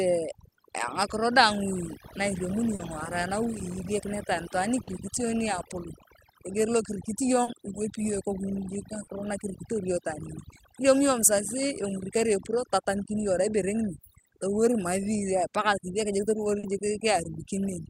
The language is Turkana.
be ngakiro daang na inamuni yong arai nawi ithiakineta ani itwaar nikirikit iyong ni apolon eger lo kirikit yong iwepi yong ikoku ngini jik ngakin nakinkitor yong itwaan ngini kiriam yong nzazi emuri karai epurot iwapi yong dae ibere ngini toriwor emathi paka jik kiiaribiken neni